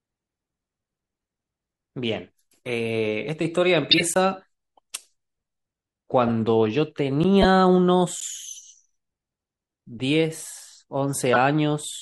Bien, eh, esta historia empieza cuando yo tenía unos 10 11 años,